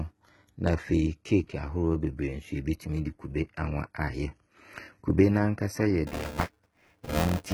na afei cake ahoroɔ bebree nso yɛbɛtumi de kube awan ayɛ. Kube no ankasa yɛaduaba a, ɛno nti